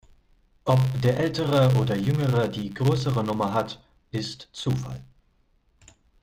Ob der ältere oder jüngere die größere Nummer hat, ist „Zufall“.